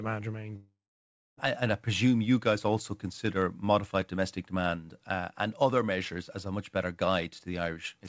demand remained I, and I presume you guys also consider modified domestic demand uh, and other measures as a much better guide to the Irish